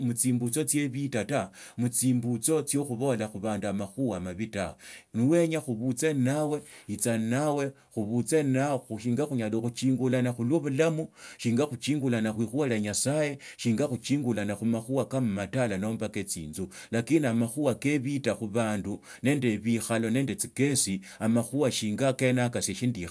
tsie ebita ta mutsi mbutsa tsio khubola obandu amakhuha amabi ta nowenya khubutse nnawe itsa nnawe shinga khunyala khuchingula khu likuba lia nyasaye shinga khuchingulana khumakhuba ka mmalala nomba ke tsimzu lakini amakhuba ke viba khubandu nende biikhala nende tsikesi amakhuha shinga okena yako esi